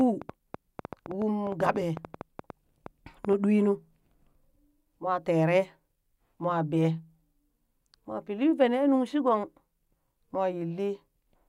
wuu, wuum gaɓe, nu ɗwi nu mwa tere, mwa bee mwa pili yuvet nungshigong mwa yilli